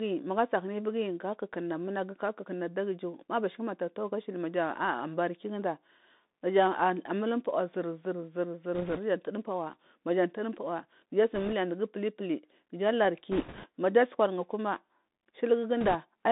vigiyi magu sahuna viguyi guda munagu gakukuna adaguju abusukumal tautau majashili barkiju naja mutumpawa zurzur zur zur duja tudu umpawa ja tudu pawa jasamuliya duga pulipuli da harmi maja sukwaran kuma. Shiliguda